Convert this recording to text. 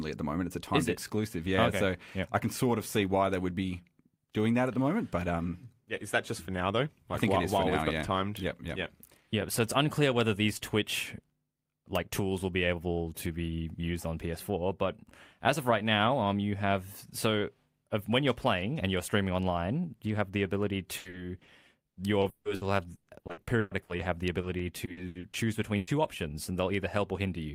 at the moment. It's a timed it? exclusive. Yeah. Okay. So yeah. I can sort of see why they would be doing that at the moment, but um, yeah, is that just for now though? Like I think while, it is for now, we've got yeah. timed. Yep, yep. Yep. So it's unclear whether these Twitch like tools will be able to be used on PS4, but as of right now, um, you have so when you're playing and you're streaming online, you have the ability to your viewers will have like periodically have the ability to choose between two options and they'll either help or hinder you